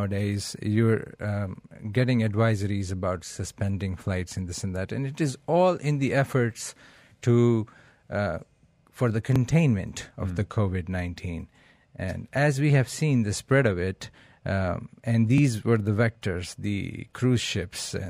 nowadays, you're um, getting advisories about suspending flights and this and that, and it is all in the efforts to uh, for the containment of mm. the COVID nineteen. And as we have seen the spread of it, um, and these were the vectors: the cruise ships and